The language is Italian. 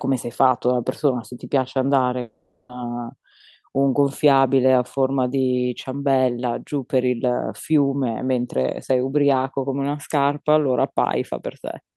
come sei fatto, dalla persona. Se ti piace andare eh, un gonfiabile a forma di ciambella giù per il fiume mentre sei ubriaco come una scarpa, allora pai fa per te.